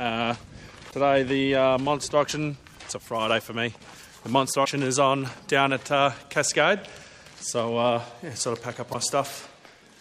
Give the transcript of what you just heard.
Uh, today the uh, Monster Auction, it's a Friday for me. The Monster Auction is on down at uh, Cascade. So uh, yeah, sort of pack up my stuff